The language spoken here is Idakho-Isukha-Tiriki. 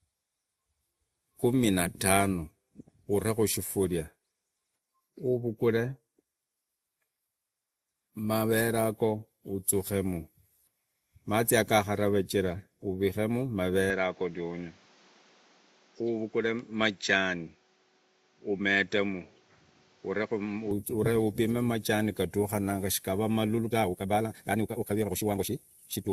kumi natano ureku muuhifuria uvukure mavere gago uzuke mu, mazi gago gararanjira urikemu mevere gago ndiono, uvukure majani umedemu upime majani kudukanamu shikara malulu tawe yaani ugarike mshiwango